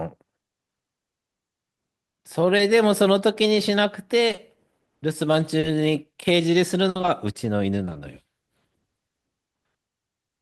ん。それでもその時にしなくて、留守番中にケージでするのがうちの犬なのよ。